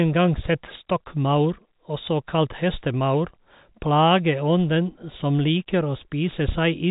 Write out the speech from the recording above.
gang sett stokkmaur, også kalt hestemaur, plageånden som liker å spise seg